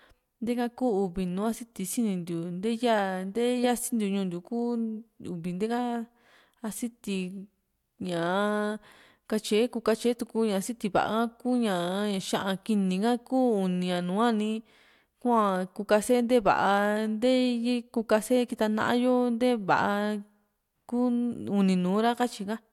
nteeka kuu uvi nùù asiti sinintiu nteya ntee yasintiu ñuu ntiu kuu uvi nte´ka asiti ñaa katye ku katye ku ña asiti va´a kuña xa´an kini ka kuu uni a nùù´a ni kua kuu kase nte va´a nte nte kuu kase kita na´a yo ntee va´a uni nùù ra katyika